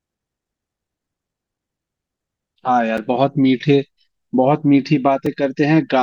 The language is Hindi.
हाँ यार बहुत मीठे बहुत मीठी बातें करते हैं